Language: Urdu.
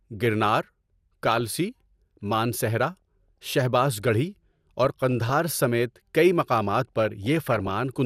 گِرنار، کالسی، مانسہرہ، شہباز گڑھی اور قندھار سمیت کئی مقامات پر یہ فرمان